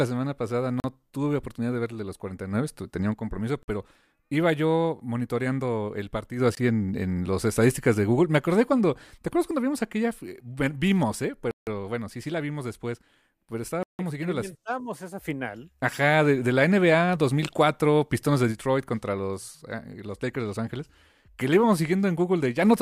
la semana pasada no tuve oportunidad de ver de los 49, tenía un compromiso, pero iba yo monitoreando el partido así en, las estadísticas de Google. Me acordé cuando, ¿te acuerdas cuando vimos aquella? Vimos, ¿eh? Pero bueno, sí, sí la vimos después. Pero estábamos siguiendo las... esa final. Ajá, de, la NBA 2004, Pistones de Detroit contra los, eh, los Lakers de Los Ángeles que le íbamos siguiendo en Google de ya no